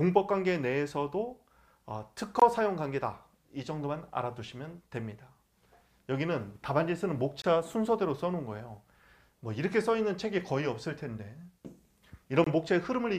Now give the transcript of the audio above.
공법관계 내에서도 어, 특허 사용관계다 이 정도만 알아두시면 됩니다. 여기는 답안지에 쓰는 목차 순서대로 써놓은 거예요. 뭐 이렇게 써있는 책이 거의 없을 텐데 이런 목차의 흐름을